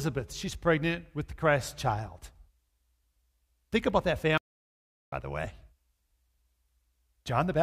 Elizabeth. She's pregnant with the Christ child. Think about that family by the way. John the